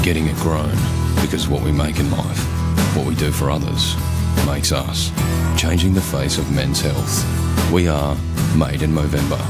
getting it grown, because what we make in life, what we do for others, makes us. Changing the face of men's health. We are Made in Movember.